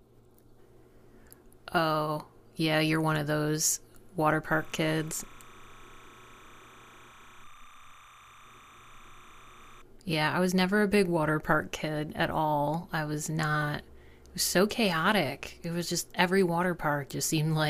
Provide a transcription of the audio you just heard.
oh, yeah, you're one of those water park kids. Yeah, I was never a big water park kid at all. I was not. It was so chaotic. It was just every water park just seemed like